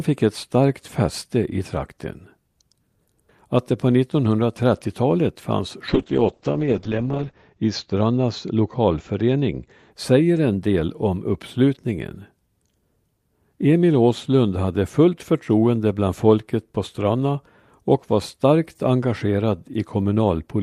fick ett starkt fäste i trakten. Att det på 1930-talet fanns 78 medlemmar i Strannas lokalförening säger en del om uppslutningen. Emil Åslund hade fullt förtroende bland folket på Stranna och var starkt engagerad i kommunalpolitiken